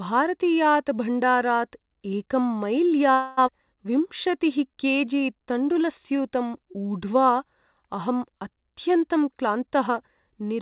भारतीयात् भण्डारात् एकं मैल् यावत् विंशतिः के जि तण्डुलस्यूतं ऊढ्वा अहम् अत्यन्तं क्लान्तः,